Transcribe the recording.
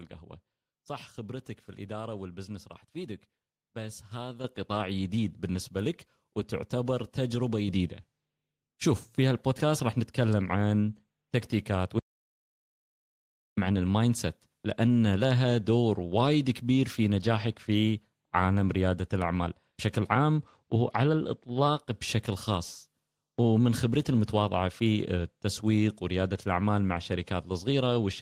القهوه صح خبرتك في الاداره والبزنس راح تفيدك بس هذا قطاع جديد بالنسبه لك وتعتبر تجربه جديده شوف في هالبودكاست راح نتكلم عن تكتيكات عن المايند سيت لأن لها دور وايد كبير في نجاحك في عالم ريادة الأعمال بشكل عام وعلى الإطلاق بشكل خاص ومن خبرتي المتواضعة في التسويق آه، وريادة الأعمال مع الشركات الصغيرة